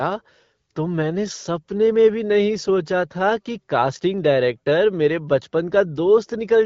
गया तो मैंने सपने में भी नहीं सोचा था कि कास्टिंग डायरेक्टर मेरे बचपन का दोस्त निकल